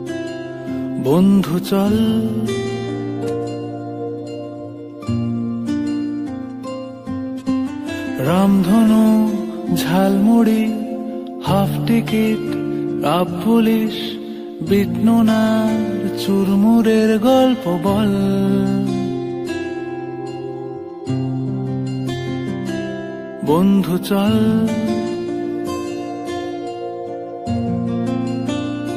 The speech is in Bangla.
বন্ধু চল রামধনু ঝালমুড়ি হাফ টিকিট আপ পুলিশ বিটনুনার চুরমুরের গল্প বল বন্ধু চল